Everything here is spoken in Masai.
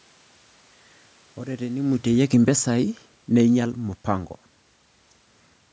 Ore tenimutiyieki impisai neinyal mupango.